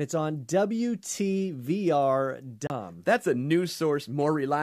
it's on WTVR.com. That's a news source more reliable